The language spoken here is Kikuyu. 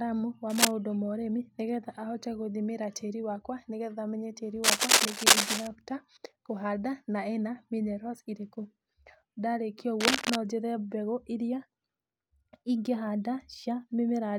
wa maũndũ ma ũrĩmi, nĩgetha ahote gũthimĩra tĩri wakwa. Nĩ getha menye tĩri wakwa nĩkĩĩ ingĩhota kũhanda na ĩno minerals irĩkũ, ndarĩkia ũguo, no njethe mbegũ iria ingĩ handa cia mĩmera